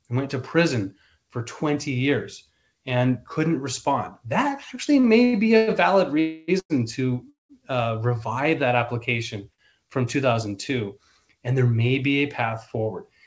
and went to prison for 20 years and couldn't respond. That actually may be a valid reason to uh, revive that application from 2002, and there may be a path forward.